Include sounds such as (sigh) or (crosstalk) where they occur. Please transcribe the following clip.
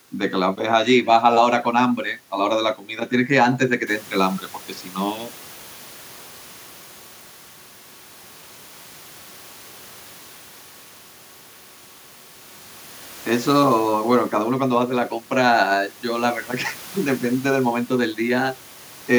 de que las ves allí, vas a la hora con hambre, a la hora de la comida, tienes que ir antes de que te entre el hambre, porque si no, eso, bueno, cada uno cuando hace la compra, yo la verdad que (laughs) depende del momento del día,